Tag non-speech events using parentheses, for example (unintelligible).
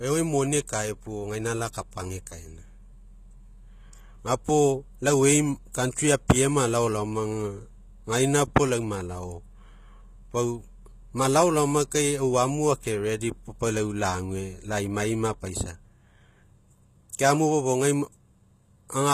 Euai moni ekae puo egaina ala kapa agekaina. Gapuo lau eu aim country apie malao laoma ge. Gaina puo lau malao, pau malao laoma kai eu amu ake redy puo pau lague laimaimai paisa. Ke amu fofougai, (unintelligible)